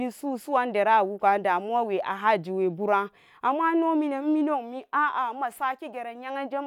binso ahojiwe bura amma nok minaminaumi nmasakin geran nyanje